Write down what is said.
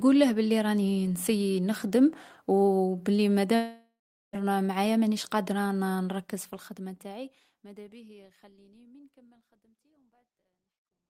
نقوله بلي راني نسيي نخدم او بلي مادام معايا مانيش قادرة نـ نركّز في الخدمة نتاعي، مادابيه يخليني من نكمّل خدمتي و مبعد نحكو